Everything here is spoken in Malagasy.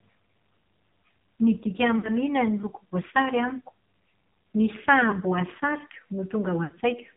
Midika hamamiana ny loko voasary amiko. Ny saham-boasariko no tonga ao an-tsaiko.